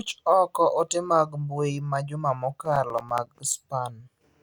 ioko ote mag mbui mag Juma mokalo mag Span.